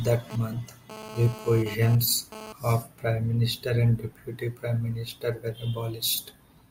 that month, the positions of Prime Minister and Deputy Prime Minister were abolished.